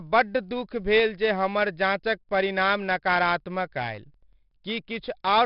बड्ड दुख भेल जे हमर जांच क परिणाम नकारात्मक आयल। की किछु आर